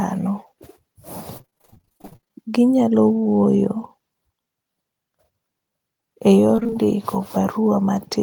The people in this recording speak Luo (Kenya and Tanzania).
sano. Ginyalo wuoyo e yor ndiko barua